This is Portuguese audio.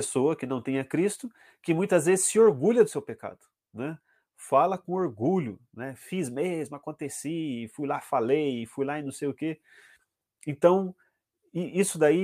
pessoa que não tem a Cristo, que muitas vezes se orgulha do seu pecado, né? Fala com orgulho, né? Fiz mesmo, aconteci, fui lá, falei, fui lá e não sei o quê. Então, e isso daí